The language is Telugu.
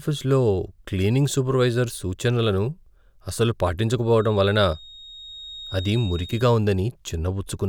ఆఫీసులో క్లీనింగ్ సూపర్వైజర్ సూచనలను అసలు పాటించకపోవడం వలన అది మురికిగా ఉందని చిన్నబుచ్చుకున్నాను.